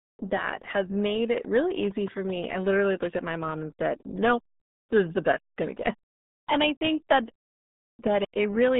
that has made it really easy for me. I literally looked at my mom and said, Nope, this is the best it's gonna get. And I think that that it really